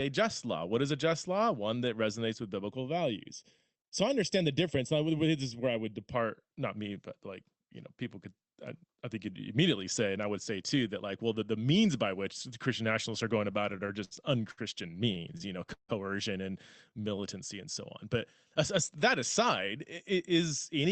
a just law. What is a just law? One that resonates with biblical values. So I understand the difference. Now, this is where I would depart, not me, but like, you know, people could I, I think you'd immediately say, and I would say too, that like, well, the, the means by which the Christian nationalists are going about it are just unchristian means, you know, coercion and militancy and so on. But as, as that aside, is any